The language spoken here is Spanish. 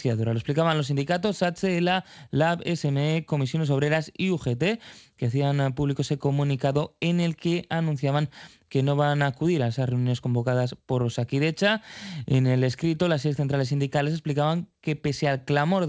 Lo explicaban los sindicatos HLA, LAB, SME, Comisiones Obreras y UGT, que hacían público ese comunicado en el que anunciaban que no van a acudir a esas reuniones convocadas por Osakidecha. En el escrito, las seis centrales sindicales explicaban que pese al clamor